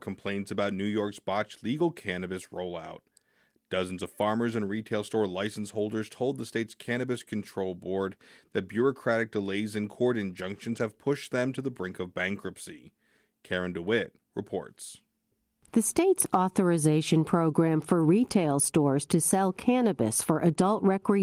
complaints about New York's botched legal cannabis rollout. Dozens of farmers and retail store license holders told the state's Cannabis Control Board that bureaucratic delays and court injunctions have pushed them to the brink of bankruptcy. Karen DeWitt reports. The state's authorization program for retail stores to sell cannabis for adult